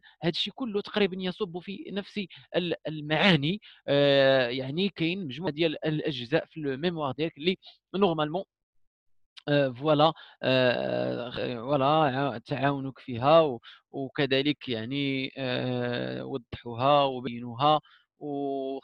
هذا الشيء كله تقريبا يصب في نفس المعاني يعني كاين مجموعه ديال الاجزاء في الميموار ديالك اللي نورمالمون فوالا فوالا تعاونك فيها وكذلك يعني وضحوها وبينوها وخلوها